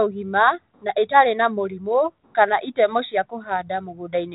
ũgima na ĩtarĩ na mĩrimu kana itemo cia kũhanda mũgũndainĩ